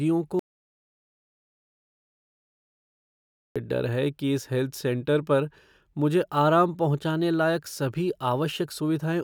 को डर है कि इस हेल्थ सेंटर पर मुझे आराम पहुँचाने लायक सभी आवश्यक सुविधाएं